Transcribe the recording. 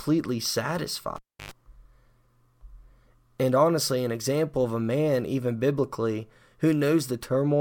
completely satisfy and honestly an example of a man, even biblically, who knows the turmoil